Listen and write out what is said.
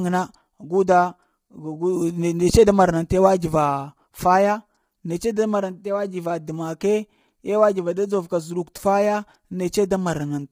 na guda gu d d netse da maranta te wa t'va taya netse da marant’ wat'va dəmake te wa t'va da dzov ka zəɗuk t'faya netse da marananta